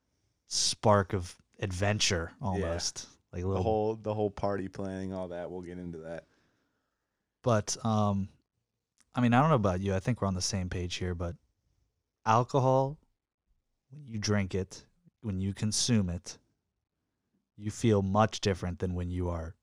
spark of adventure almost. Yeah. Like the whole the whole party planning, all that. We'll get into that. But um I mean, I don't know about you. I think we're on the same page here, but alcohol when you drink it, when you consume it, you feel much different than when you are